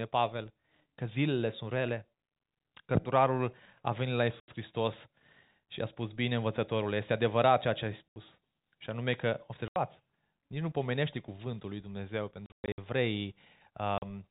Pavel, că zilele sunt rele. Cărturarul a venit la Iisus Hristos și a spus, bine învățătorul, este adevărat ceea ce ai spus. Și anume că, observați, nici nu pomenește cuvântul lui Dumnezeu, pentru că evreii um,